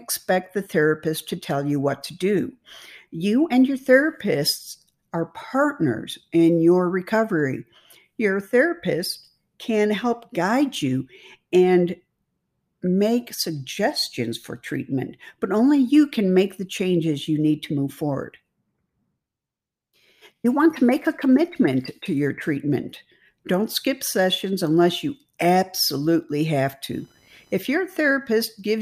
expect the therapist to tell you what to do. You and your therapists are partners in your recovery. Your therapist can help guide you and make suggestions for treatment, but only you can make the changes you need to move forward. You want to make a commitment to your treatment. Don't skip sessions unless you absolutely have to. If your therapist gives